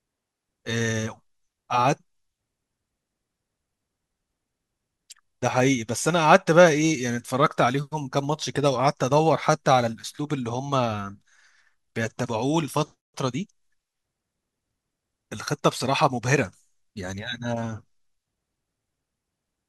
آه، قعدت ده حقيقي بس انا قعدت بقى ايه يعني اتفرجت عليهم كام ماتش كده وقعدت ادور حتى على الاسلوب اللي هم بيتبعوه الفتره دي الخطة بصراحة مبهرة يعني أنا